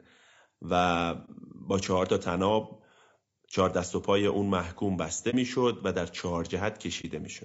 و با چهار تا تناب چهار دست و پای اون محکوم بسته میشد و در چهار جهت کشیده میشد